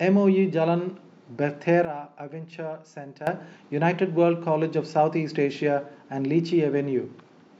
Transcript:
M O E Jalan Bahtera Adventure Centre United World College of South East Asia and Lichi Avenue